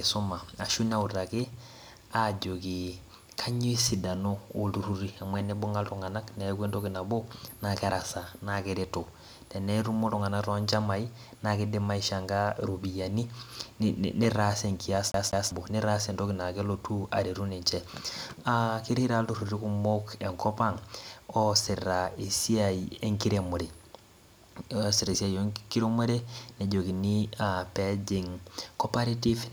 enkisima ajoki kanyioo maana peeku entoki nabo naa kereto tenetumo iltung'anak toonchamai naa keidim aichanga iropiyiani neitaas entoki nabo naa kelotu aretu ninche aa ketii taata iltururi kumok enkop ang oosita esiai enkiremore nejokini peejing cooperative